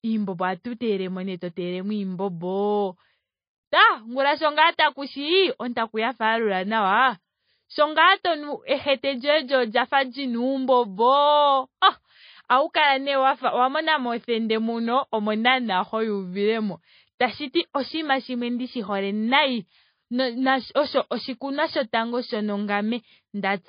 Iimbombo ohatu teyelemo moo. nee to teyele mo iimbombo. tah ongula ngaa sho taku shi ontaku yafa ya lula nawa sho ngaa to nu ehete lyoye lyo olya lina uumbombo oh ohawu kala nee wafa. owa mona moothende muno. omo naana ho yi uvile mo. Tashiti oshinima shimwe ndishi hole nayi.(uninteligable)osho oshikunwa shotango shoka ngame nda